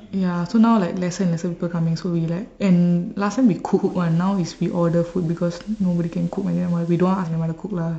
ya so now like lesser and lesser people coming so we like and last time we cook [one] now is we order food because nobody can cook my grandmother we don't want ask my grandmother cook lah